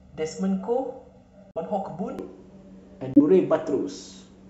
Desmond Kon Wong Hock Boon and Murray Buttrose